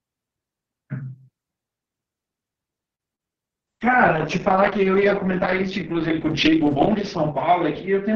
Cara, te falar que eu ia comentar isso, inclusive, contigo. O bom de São Paulo é que eu